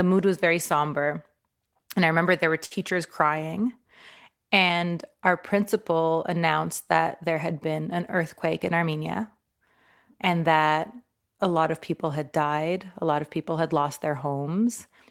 mood was very somber. And I remember there were teachers crying. And our principal announced that there had been an earthquake in Armenia and that a lot of people had died, a lot of people had lost their homes.